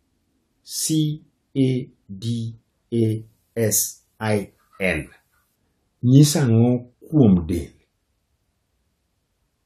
nyiso ang'o kuom del?